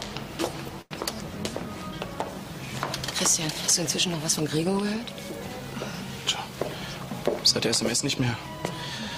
Christian, hast du inzwischen noch was von Gregor gehört? Tja, seit der SMS nicht mehr.